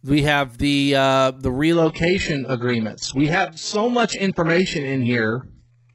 We have the uh, the relocation agreements. We have so much information in here